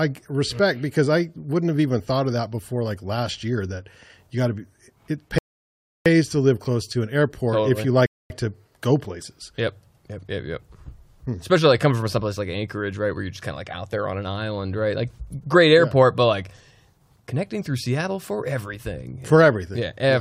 I respect because I wouldn't have even thought of that before like last year that you got to be it pays to live close to an airport totally. if you like to go places. Yep. Yep. Yep. Yep. Hmm. Especially like coming from someplace like Anchorage, right, where you're just kind of like out there on an island, right? Like great airport, yeah. but like connecting through Seattle for everything. For everything. Yeah,